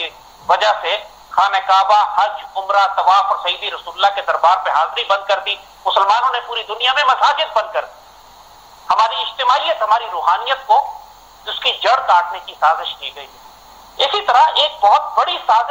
کی وجہ سے خان کعبہ حج عمرہ طواف اور سیدی رسول اللہ کے دربار پہ حاضری بند کر دی مسلمانوں نے پوری دنیا میں مساجد بند کر دی ہماری اجتماعیت ہماری روحانیت کو اس کی جڑ کاٹنے کی سازش کی گئی اسی طرح ایک بہت بڑی سازش